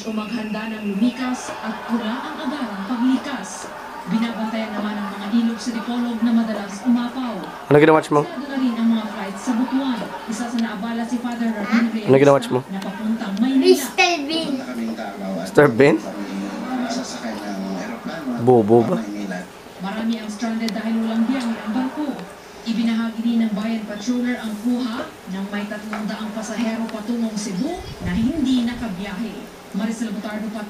o maghanda ng lumikas at pula ang agarang paglikas. Binabantayan naman ang mga ilog sa Dipolog na madalas umapaw. Ano ginawatch mo? Sarado na rin ang mga flights sa Butuan. Isa sa naabala si Father Rabin Reyes ano ginawatch mo? na papuntang Maynila. Mr. Bean. Mr. Bean? Bobo ba? Marami ang stranded dahil walang biyahe ng barko. Ibinahagi din ng Bayan Patrooner ang kuha ng may 300 pasahero patungong Cebu na hindi nakabiyahe. Marisol Butardo